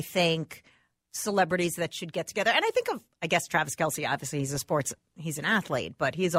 think celebrities that should get together, and I think of, I guess Travis Kelce. Obviously, he's a sports, he's an athlete, but he's